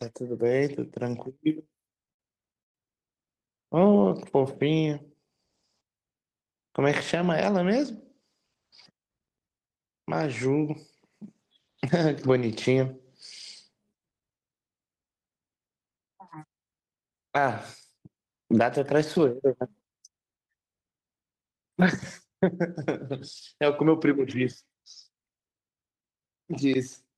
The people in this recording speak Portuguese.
Tá tudo bem? Tudo tranquilo? Oh, que fofinha. Como é que chama ela mesmo? Maju. Que bonitinha. Ah, gato é traiçoeiro. É o que o meu primo disse. Disse.